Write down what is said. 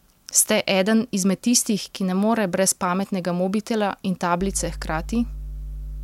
Ste eden izmed tistih, ki ne more brez pametnega mobitela in tablice hkrati?